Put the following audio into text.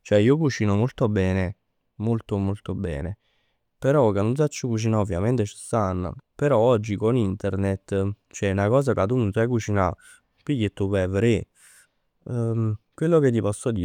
Ceh ij cucino molto bene, molto molto bene. Però che nun sacc cucinà, ovviamente ce ne stann. Però oggi con internet, ceh 'na cosa ca tu nun saje cucinà 'o pigl e t' 'o vaje a verè. Quello che ti posso dire